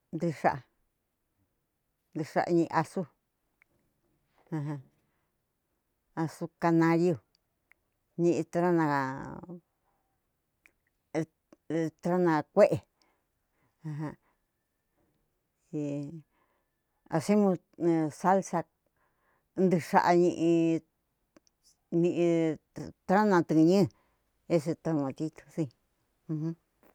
Ntuxa'a ñii asu ajan asukanariu ñii tranakue e asemos salsa ntuxa'a ñii trana tuñu ese tomatito si.